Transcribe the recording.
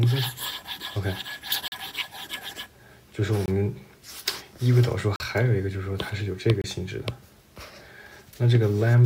色。o k 就是我们一阶导数还有一个就是说它是有这个性质的。那这个 lambda